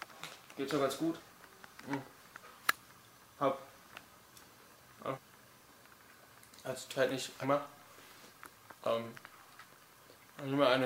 geht's ja ganz gut. Hm. Hab auch also halt nicht gemacht. Ähm, also mal eine